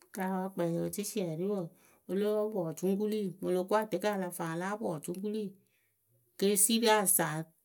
Ka pa kpɛɛ sɩsierɩ wǝǝ o lǝ́ǝ pɔ ocuŋkului mɨ o lo ko atɛkǝ a la faŋ a láa pɔ ocuŋkului. ke siri asaŋ